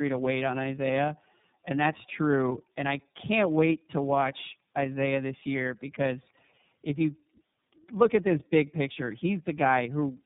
to wait on Isaiah, and that's true. And I can't wait to watch Isaiah this year because if you look at this big picture, he's the guy who